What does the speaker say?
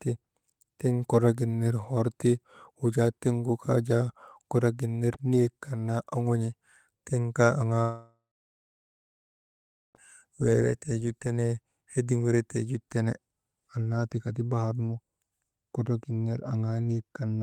ti tiŋ kodrogin ner horti, wujaa tiŋgu kaa jaa kodrogin ner niyek kan naa oŋon̰i. Tiŋ kaa jaa weeletee ju tenee, hedimwiretee ju tenee, annaa tika ti bahar nu kodrogin ner aŋaa niyek kan